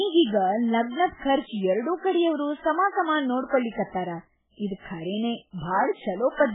ಈಗೀಗ ಲಗ್ನದ್‌ ಖರ್ಚ್‌ ಎರ್ಡೂ ಕಡಿಯವ್ರು ಸಮಾಸಮಾ ನೋಡ್ಕೊಳಿಕತ್ತಾರ ಇದ್‌ ಖರೇನೆ ಭಾಳ ಛಲೋ ಪದ್ಧತಿ.